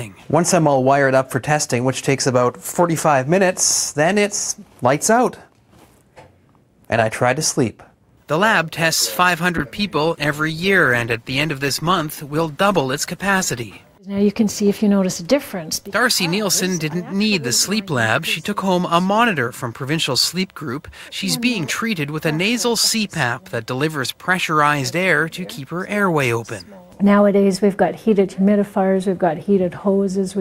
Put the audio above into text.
Once I'm all wired up for testing, which takes about 45 minutes, then it's lights out. And I try to sleep. The lab tests 500 people every year, and at the end of this month, will double its capacity. Now you can see if you notice a difference. Darcy oh, Nielsen didn't need the sleep lab. She took home a monitor from Provincial Sleep Group. Oh, She's being treated with a nasal CPAP that delivers pressurized air to keep her airway open. Nowadays, we've got heated humidifiers, we've got heated hoses,